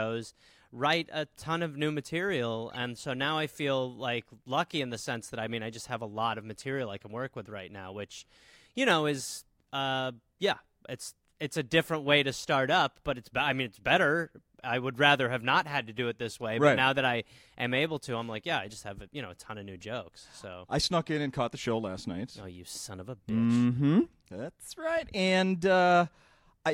shows write a ton of new material and so now I feel like lucky in the sense that I mean I just have a lot of material I can work with right now which you know is uh yeah it's it's a different way to start up but it's I mean it's better I would rather have not had to do it this way, but now that I am able to, I'm like, yeah, I just have you know a ton of new jokes. So I snuck in and caught the show last night. Oh, you son of a bitch! Mm-hmm. That's right. And uh,